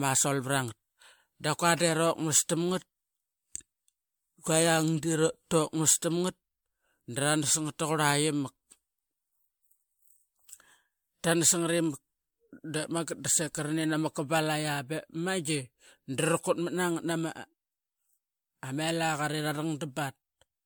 ama sol vavangat kuade rok mastam ngat. Kua iang di rokmastam ngat dranas ngat taqurla i mak, tanas ngat i mak dep magat da seka ranin ama kabalayi bep ma maigi dra kut mat nangat nama amelaqat era rangdambat